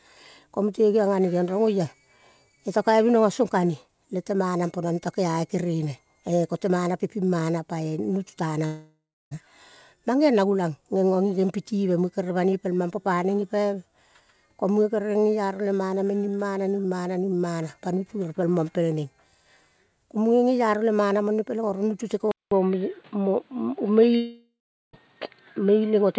ko mute geong a-ner rong oia iyo to kaibinogo song lete manam po na neto kea iyo kerene, e. Kote mana pe ping mana ah. pa-e nutu ta nang ah. Mangeong na gulang gengo gi gompi tive, kere banoi pel mam po pa neng gipaive ko muge kere geiaro le mana meng ning mona ning mana ning mana pa nutu repel mong pel neng ning mana ning mana ning mana pa nutu repel mong pel neng. Guge geiaro le mana mone peleng oro nutu te kong me me ileng otemana